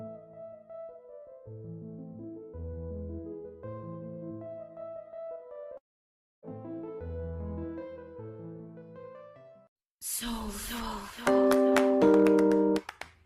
so, so, so.